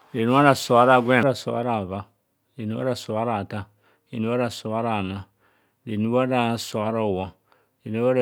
renub ara sop ara gwen aea sob ara aava, renub ara sobhan aatofan ronub ara sob ara aana renub ara sob ara hobho renub ara